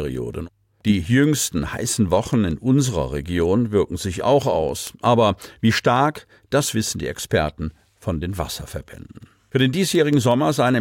Die jüngsten heißen Wochen in unserer Region wirken sich auch aus, aber wie stark, das wissen die Experten von den Wasserverbänden. Für den diesjährigen Sommer seien im